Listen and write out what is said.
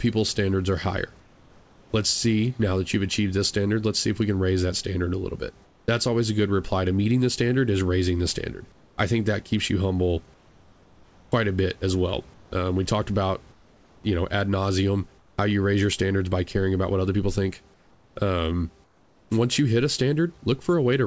people's standards are higher. Let's see, now that you've achieved this standard, let's see if we can raise that standard a little bit. That's always a good reply to meeting the standard is raising the standard. I think that keeps you humble quite a bit as well. Um, we talked about, you know, ad nauseum, how you raise your standards by caring about what other people think. Um, once you hit a standard, look for a way to